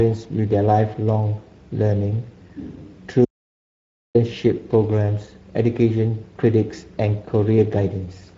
with their Lifelong Learning through internship programmes education credits and career guidance